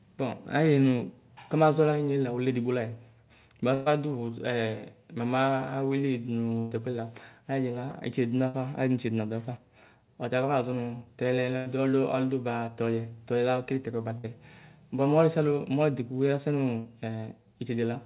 Tɔŋ ayilie nu kamaʒɔla inyeli lawulɛ edigbo layɛ baluwadu voto ɛ mama nawili nu tɛkuɛni la ayilie la itsede dunafa ayilie nitsede na dunafa. Ɔtala afɔnaʒɔnu 'tɛlɛ laŋdzolo ɔŋdubaa tɔliɛ'; tɔliɛ la kele tɛkuɛ ba tɛ. Bua mɔlusaba mɔlu dekpekpe la sɛnuu ɛ itsede la